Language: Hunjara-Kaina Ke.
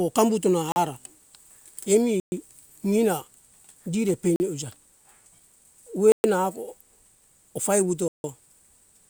kambuto na ara emi mina gire peni euja wina ago ofai wuto